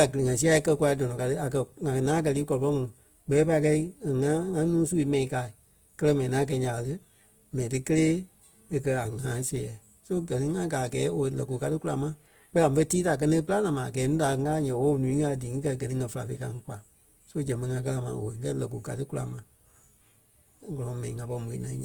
la gili-ŋa sia kɛ kûa dɔnɔ ka ti. A kɛ̀ ŋá lí ŋaŋ kɛ lii kɔlɔ pɛrɛ mu gbɛ̂ɛ pai kɛi e ŋa ŋá nuu su mɛi kaa. Kɛ́lɛ mɛni ŋá gɛ nya ɓa le, mɛni ti kelee e kɛ̀ a ŋaa-séɛɛ. So gɛ ni ŋa gaa a gɛɛ owei lɔku ka ti kula ma kpɛɛ la fe tíi da kɛ ni e pîlaŋ la ma a gɛɛ núu da a ŋ́gaa ǹyɛɛ ooo ǹúui ŋí a díi ŋí kɛ̀ gɛ ni ŋa fɛ́la féi ka ŋí kpa. So sɛŋ ɓé ŋa kɛ la ma owei ńyɛɛ lɔku ka ti kula ma. ŋa gɔlɔŋ mɛni ŋa pɔri naa